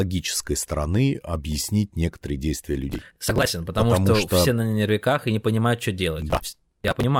логической стороны объяснить некоторые действия людей. Согласен, потому, потому что, что все на нервиках и не понимают, что делать. Да. Я понимаю,